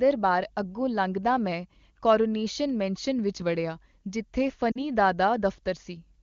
ਦਾਦਰ-ਬਾਰ ਅੱਗੋਂ ਲੰਘਦਾ ਮੈਂ ਕਾਰੋਨੇਸ਼ਨ ਮੈਨਸ਼ਨ ਵਿਚ ਵੜਿਆ, ਜਿਥੇ ਫਨੀ-ਦਾ ਦਾ ਦਫਤਰ ਸੀ.